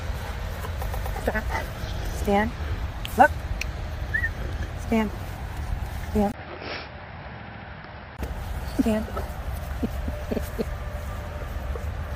Stand. Look. Stand. Stand. Stand.